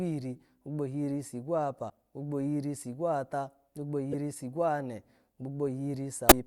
sigwihiri, ogbogbo ihiri sigwahapa, ogbogbo ihiri sigwahata, ogbogbo ihiri sigwahane, ogbogbo ihiri sawepa,